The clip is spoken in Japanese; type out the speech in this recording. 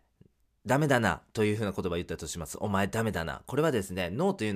ダメだなというふうな言葉を言ったとします。お前ダメだな。これはですね、ノーという